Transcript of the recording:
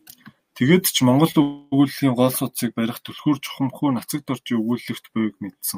Тэгээд ч монгол өгүүллэгийн гол судсыг барих түлхүүр чухамхүү Нацагдоржийн өгүүллэгт буйг мэдсэн.